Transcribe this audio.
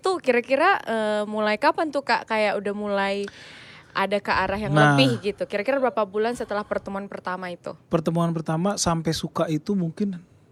itu kira-kira uh, mulai kapan tuh kak kayak udah mulai ada ke arah yang nah, lebih gitu. Kira-kira berapa bulan setelah pertemuan pertama itu? Pertemuan pertama sampai suka itu mungkin